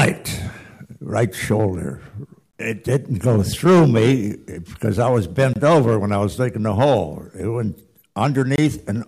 Right, right shoulder. It didn't go through me because I was bent over when I was digging the hole. It went underneath and